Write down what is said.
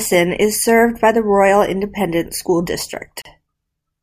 is served by the Royal Independent School District.